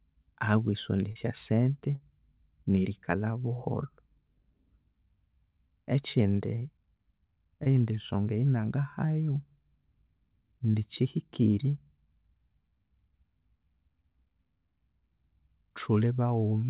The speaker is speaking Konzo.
asyo sente nerikalha buholho ekindi eyindi songa eyanangahayu indi kihikiri thulhibaghuma